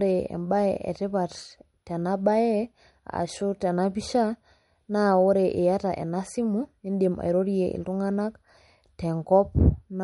wore embaye etipat tenabaye ashu tenapisha, naa wore iata enasimu, iindim airrorie iltunganak tenkop